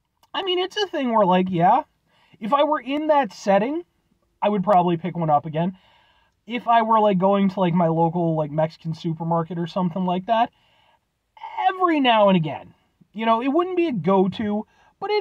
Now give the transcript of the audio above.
I mean, it's a thing where, like, yeah, if I were in that setting, I would probably pick one up again if I were like going to like my local like Mexican supermarket or something like that, every now and again, you know, it wouldn't be a go to, but it